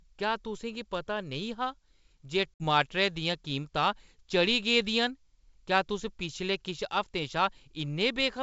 क्या तुसें गी पता नेईं हा जे टमाटरै दियां कीमतां चढ़ी गेदियां न? क्या तुस पिछले किश हफ्तें शा इन्ने बेखबर